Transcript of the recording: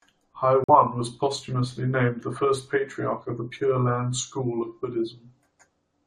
Huiyuan was posthumously named First Patriarch of the Pure Land School of Buddhism.